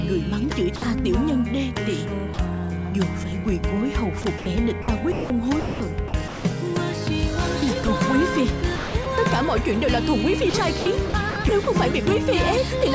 người mắng chửi ta tiểu nhân đê tiện Dù phải quỳ gối hầu phục kẻ địch ta quyết không hối hận Là thùng quý phi Tất cả mọi chuyện đều là thùng quý phi sai khiến Nếu không phải bị quý phi ép Thì